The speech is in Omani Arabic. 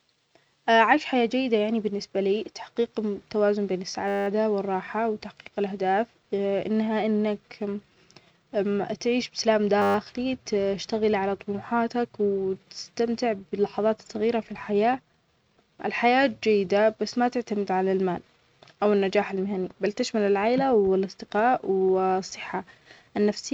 عيش حياة جيدة يعني بالنسبة لي تحقيق توازن بين السعادة والراحة وتحقيق الأهداف إنها إنك تعيش بسلام داخلي تشتغل على طموحاتك وتستمتع باللحظات الصغيرة في الحياة الحياة جيدة بس ما تعتمد على المال أو النجاح المهني بل تشمل العائلة والاصدقاء والصحة النفسية